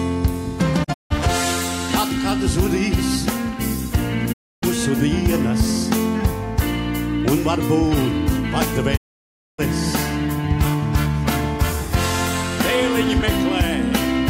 Tad, kad zudīs mūsu dienas, un varbūt atvēseles. Dēliņi meklē